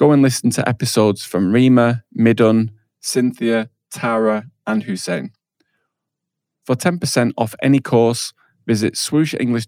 go and listen to episodes from Rima, Midun, Cynthia, Tara, and Hussein. For 10% off any course, visit swooshenglish.com